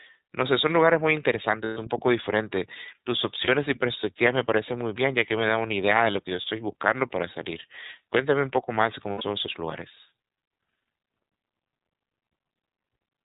No sé, son lugares muy interesantes, un poco diferentes. Tus opciones y perspectivas me parecen muy bien, ya que me da una idea de lo que yo estoy buscando para salir. Cuéntame un poco más de cómo son esos lugares.